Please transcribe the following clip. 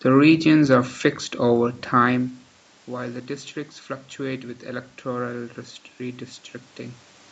The regions are fixed over time while the districts fluctuate with electoral redistricting.